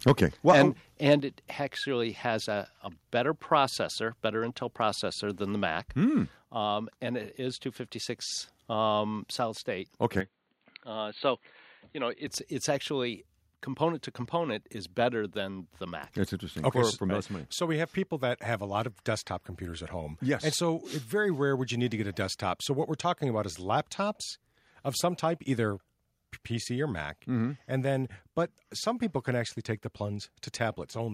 Okay. Well, and, and it actually has a, a, better processor, better Intel processor than the Mac. Mm. Um, and it is 256 um, solid state. Okay. Uh, so, you know, it's it's actually component to component is better than the Mac. That's interesting. Okay, for, so, for most money. So we have people that have a lot of desktop computers at home. Yes. And so very rare would you need to get a desktop. So what we're talking about is laptops of some type, either PC or Mac, mm-hmm. and then but some people can actually take the plunge to tablets only